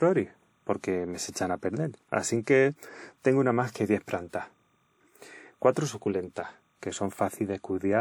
froris porque me s'echan a perdel, assinque tengu namás que dies prantas: quatru suculentas, que son facis de cudial